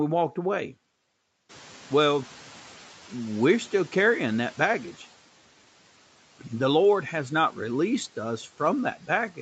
we walked away well we're still carrying that baggage the lord has not released us from that baggage